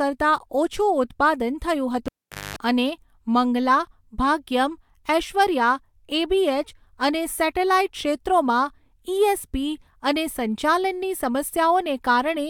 કરતાં ઓછું ઉત્પાદન થયું હતું અને મંગલા, ભાગ્યમ, ઐશ્વર્યા, એબીએચ અને સેટેલાઈટ ક્ષેત્રોમાં ઈએસપી અને સંચાલનની સમસ્યાઓને કારણે